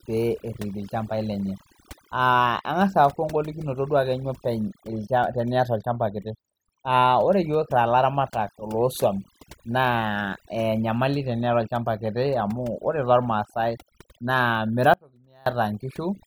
pee erip ilchambai lenye. Angas aaaku ingolikinot duo ninye openy tenieta ilchamba kiti, ore yook kirs laramatak loo siom naa enyamali tenieta ilchamba kiti amu ore te ilmaasai naa mira imieta inkishu